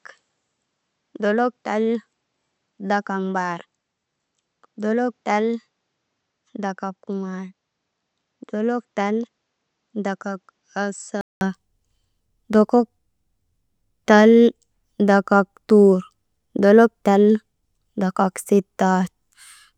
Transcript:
dolok tal dakak mbaar, dolok tal dakak kuŋaal, dolok tal dakak asaal, dokok dolok tal dakak tuur, dolok tal dakak sittal,